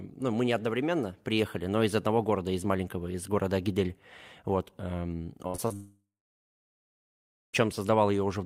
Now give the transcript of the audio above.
эм, ну, мы не одновременно приехали, но из одного города, из маленького, из города Гидель, Вот, эм, он создал причем создавал ее уже в